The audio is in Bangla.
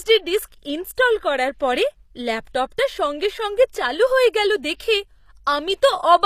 ডিস্ক ইনস্টল করার পরে ল্যাপটপটা সঙ্গে সঙ্গে চালু হয়ে গেল দেখে আমি তো